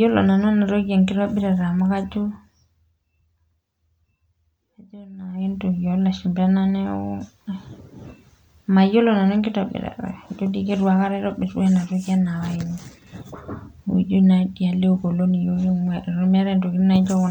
Mayiolo nanu enatoki enkitobirata amu kajo naake entoki oolashumba ena neeku mayiolo nanu enkitobirata amu ijo itu aikata aitobirr duo ena toki enaa apa amu ijo endalo e ukoloni iyiook king'uaa neeku eton meetai ntokitin naijo